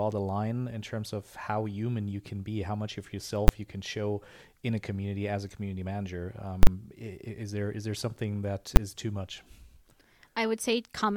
the line in terms of how human you can be how much of yourself you can show in a community as a community manager um, is there is there something that is too much i would say common